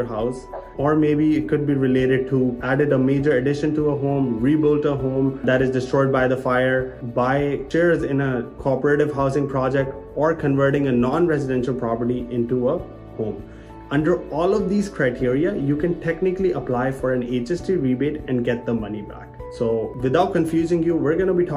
house, or maybe it could be related to added a major addition to a home, rebuilt a home that is destroyed by the fire, buy shares in a cooperative housing project, or converting a non-residential property into a home. Under all of these criteria, you can technically apply for an HST rebate and get the money back. So without confusing you, we're going to be